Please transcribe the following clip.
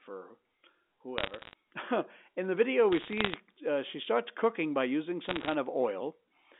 for whoever. In the video, we see uh, she starts cooking by using some kind of oil.